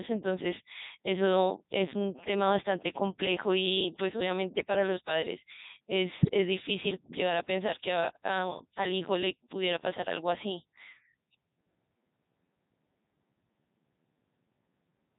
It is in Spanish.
Entonces, eso es un tema bastante complejo y pues obviamente para los padres es, es difícil llegar a pensar que a- a- al hijo le pudiera pasar algo así.